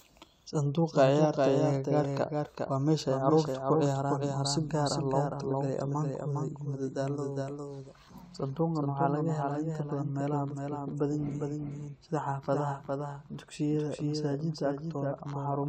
Sanduuqa ciyaarta ee agagaarka waa meesha ay carruurtu ku ciyaaraan oo si gaar ah loogu talagalay ammaankooda iyo madadaaladooda. Sanduuqan waxa laga helaa inta badan meelaha dadku ku badan yihiin sida xaafadaha, dugsiyada, masaajidda agtooda,